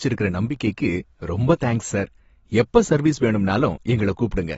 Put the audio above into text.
வச்சிருக்கற நம்பிக்கைக்கு ரொம்ப thanks, sir. எப்ப சர்வீஸ் வேணும்னாலும் எங்களை கூப்பிடுங்க.